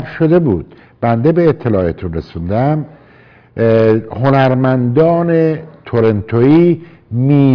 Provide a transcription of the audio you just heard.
شده بود بنده به اطلاعتون رسوندم هنرمندان تورنتویی